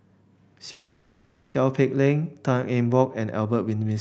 Seow Peck Leng Tan Eng Bock and Albert